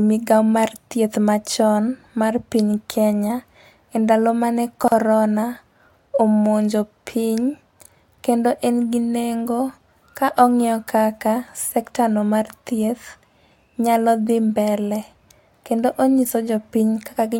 migao mar thieth machon mar piny Kenya e ndalo mane corona omonjo piny. Kendo en gi nengo, ka ong'iyo kaka sektano mar thieth nyalo dhi mbele kendo onyiso jopiny kaka